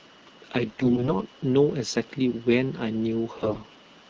I do not know exactly when I knew her